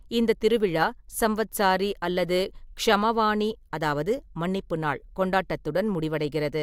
இந்தத் திருவிழா சம்வத்சாரி அல்லது க்ஷமவானி அதாவது மன்னிப்பு நாள் கொண்டாட்டத்துடன் முடிவடைகிறது.